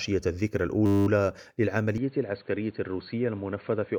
عشية الذكرى الأولى للعملية العسكرية الروسية المنفذة في